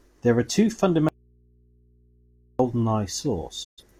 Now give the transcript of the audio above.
There are two fundamental "GoldenEye: Source";